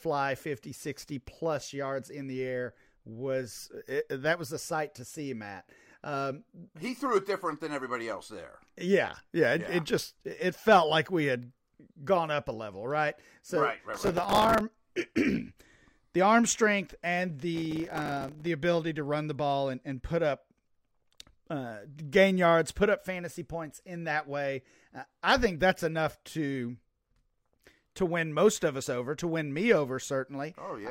fly 50, 60 plus yards in the air was it, that was a sight to see, Matt. Um, he threw it different than everybody else there. Yeah, yeah. It, yeah. it just it felt like we had gone up a level, right? So, right, right, so right. the arm. the arm strength and the um, the ability to run the ball and, and put up uh, gain yards, put up fantasy points in that way. Uh, I think that's enough to to win most of us over, to win me over certainly. Oh